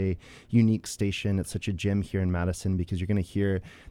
a unique station; it's such a gem here in Madison because you're going to hear